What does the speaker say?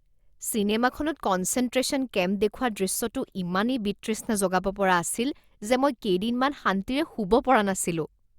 চিনেমাখনত concentration camp দেখুওৱা দৃশ্যটো ইমানেই বিতৃষ্ণা জগাব পৰা আছিল যে মই কেইদিনমান শান্তিৰে শুব পৰা নাছিলো